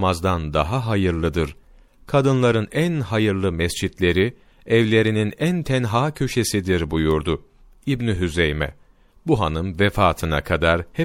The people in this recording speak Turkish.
namazdan daha hayırlıdır. Kadınların en hayırlı mescitleri, evlerinin en tenha köşesidir buyurdu. İbni Hüzeyme. Bu hanım vefatına kadar